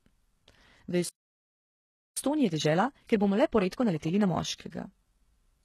V Estoniji je dežela, kjer bomo le poredko naleteli na moškega.